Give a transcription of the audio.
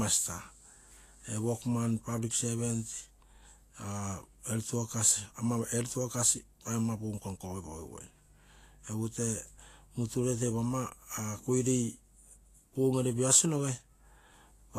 master, egu work man public servant, health workers, ama iko health workers paigomnoa puum konkogogoipogigui egu tee paiga quire konkogogoipogiguo, pun ere piasinoge